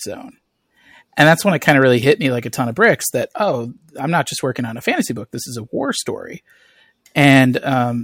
zone. And that's when it kind of really hit me like a ton of bricks that, oh, I'm not just working on a fantasy book. This is a war story. And um,